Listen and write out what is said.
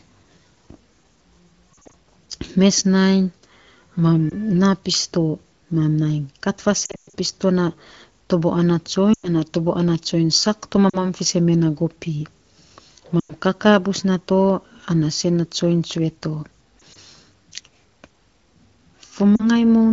mes nainy mam naa pis to, mam nai kat fa sevee pis to na toboan a tsoiny ana taboan a tsoiny sak to mamam fisen men na gopii. Mam kakaa bus nato ana sen na tsoiny tsue to. Fo mangai moun